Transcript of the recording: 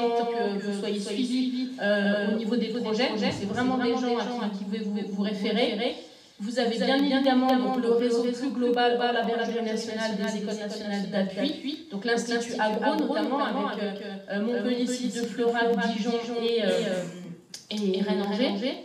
les temps, que vous soyez suivis au niveau des projets. Donc c'est vraiment des gens à qui vous pouvez vous, vous référer. Vous avez bien évidemment donc le réseau plus global hors la bergerie nationale des écoles nationales d'appui, donc l'Institut Agro notamment avec euh, Montpellier, site de Florac, Dijon et, euh, et Rennes-Angers.